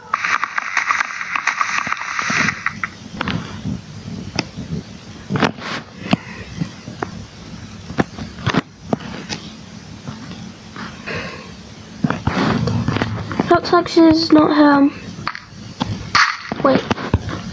Looks like is not her. Wait.